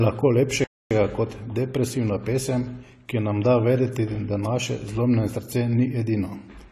lahko lepšega kot depresivna pesem, ki nam da vedeti, da naše zlomljeno srce ni edino?